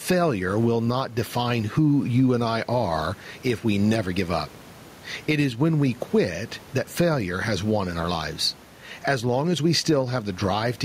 Failure will not define who you and I are if we never give up. It is when we quit that failure has won in our lives. As long as we still have the drive to